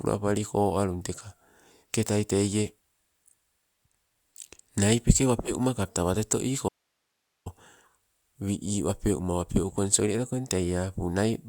kula pali ko alun teke. Teketai teie naipeke wape uma kapta ko wi ii wape uma, wape ukon soli alitoko. Eng tei eh apu